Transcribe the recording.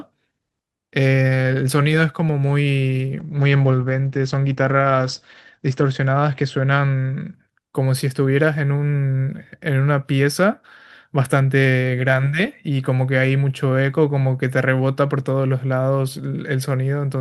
Eh, el sonido es como muy, muy envolvente, son guitarras distorsionadas que suenan como si estuvieras en un, en una pieza bastante grande y como que hay mucho eco, como que te rebota por todos los lados el, el sonido,